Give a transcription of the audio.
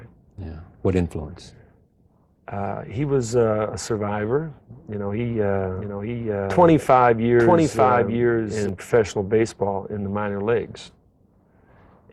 Yeah. What influence? Uh, he was uh, a survivor. You know, he uh, 25 years uh, in professional baseball in the minor leagues.